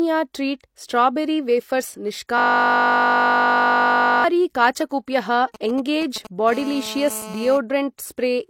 treat strawberry wafers निष्कास्य चत्वारि काचकूप्यः एङ्गेज् बाडिलिशियस् डीयोडरण्ट् स्प्रे